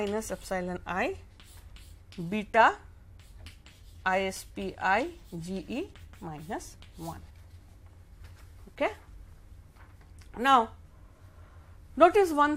minus epsilon i beta i s p i e minus 1. Okay. Now, notice one